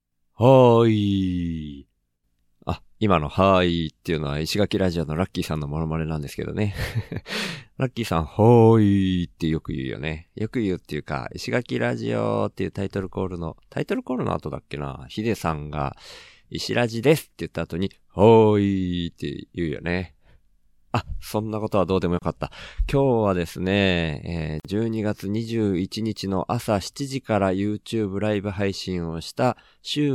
はーい。あ、今のはーいっていうのは石垣ラジオのラッキーさんのモノマネなんですけどね。ラッキーさん、はーいってよく言うよね。よく言うっていうか、石垣ラジオっていうタイトルコールの、タイトルコールの後だっけな、ヒデさんが、石ラジですって言った後に、はーいって言うよね。あ、そんなことはどうでもよかった。今日はですね、え12月21日の朝7時から YouTube ライブ配信をした週